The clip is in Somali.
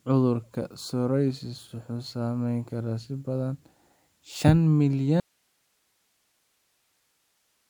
Cudurka psoriasis wuxuu saameeyaa in ka badan shaan milyan